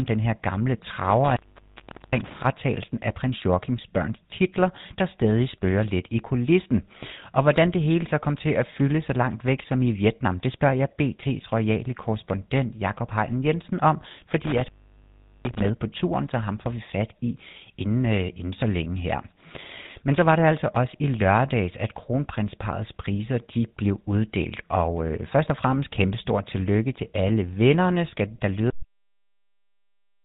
den her gamle traver fratagelsen af prins Joachims børns titler, der stadig spørger lidt i kulissen. Og hvordan det hele så kom til at fylde så langt væk som i Vietnam, det spørger jeg BT's royale korrespondent Jakob Heilen Jensen om, fordi med på turen, så ham får vi fat i inden, øh, inden så længe her. Men så var det altså også i lørdags, at kronprinsparets priser de blev uddelt, og øh, først og fremmest kæmpestort tillykke til alle vinderne, skal der lyder ting,